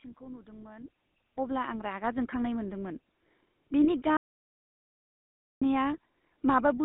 इसिंखौ नुदोंमोन, अब्ला आं रागा जोंखांनाय मोनदोंमोन। बेनि गाब जथायनाया माबा